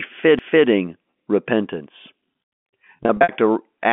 befitting repentance. Now back to Acts